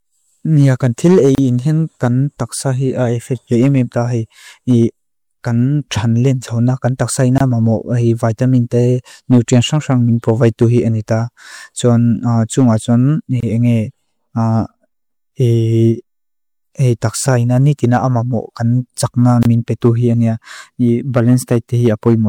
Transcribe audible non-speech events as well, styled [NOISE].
Nia kan til e inhen kan taksa hea efek yue emem ta hei kan tran len tsauna kan taksa e na mamo hei vitamin te, nutrient sangsang min provide tu hea enita. Tsuan tsu nga tsun e nge [HESITATION] e taksa e na niti na amamo kan tsak na min petu hea nga balancedite hea apoy